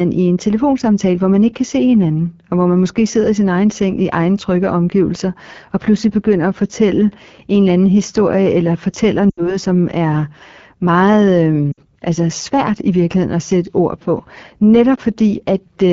man i en telefonsamtale, hvor man ikke kan se hinanden, og hvor man måske sidder i sin egen seng i egen trygge omgivelser, og pludselig begynder at fortælle en eller anden historie, eller fortæller som er meget... Øh, altså svært i virkeligheden at sætte ord på. Netop fordi, at,